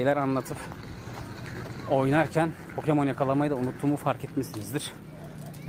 anlatıp oynarken Pokemon yakalamayı da unuttuğumu fark etmişsinizdir.